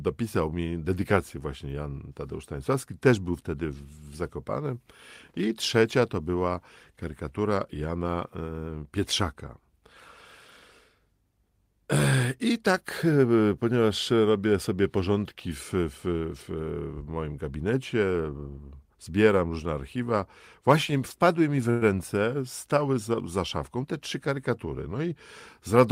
dopisał mi dedykację właśnie Jan Tadeusz Stanisławski, też był wtedy w Zakopanem. I trzecia to była karykatura Jana Pietrzaka i tak, e, ponieważ robię sobie porządki w, w, w moim gabinecie, zbieram różne archiwa. Właśnie wpadły mi w ręce, stały za, za, szafką te trzy karykatury. No i z